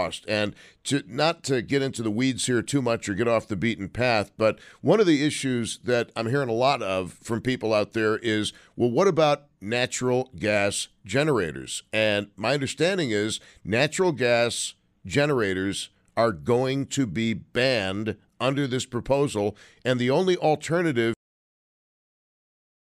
And to, not to get into the weeds here too much or get off the beaten path, but one of the issues that I'm hearing a lot of from people out there is well, what about natural gas generators? And my understanding is natural gas generators are going to be banned under this proposal, and the only alternative